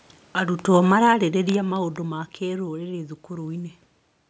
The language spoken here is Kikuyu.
Arutwo mararĩrĩria maũndũ ma kĩrũrĩrĩ thukuru-inĩ.